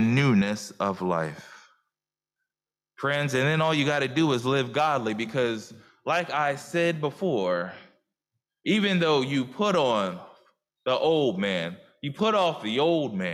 in newness of life. Friends, and then all you got to do is live godly because, like I said before, even though you put on the old man, you put off the old man,